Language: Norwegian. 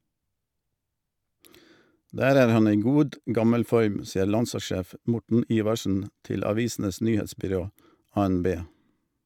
Der er han i god gammel form, sier landslagssjef Morten Ivarsen til Avisenes Nyhetsbyrå (ANB).